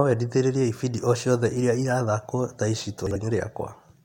No wendithĩrĩrie ibindi o ciothe iria irathakwo thaa ici itũra-inĩ rĩakwa .